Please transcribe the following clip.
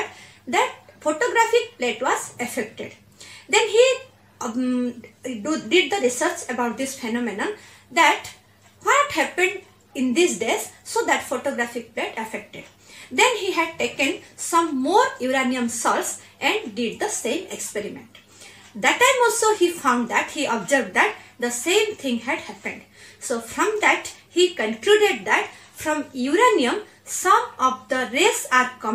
that photographic plate was affected. Then he um, do, did the research about this phenomenon that what happened in these days so that photographic plate affected. Then he had taken some more uranium salts and did the same experiment. That time also he found that, he observed that the same thing had happened. So from that he concluded that from uranium some of the rays are